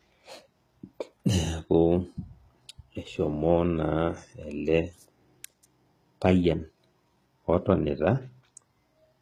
neaku eshomo na ele payian otonita